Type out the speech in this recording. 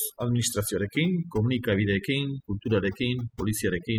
administrazioarekin, komunikabideekin, kulturarekin, poliziarekin...